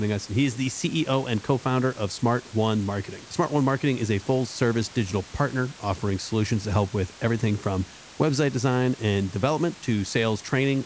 us, and he is the CEO and co founder of Smart One Marketing. Smart One Marketing is a full service digital partner offering solutions to help with everything from website design and development to sales training,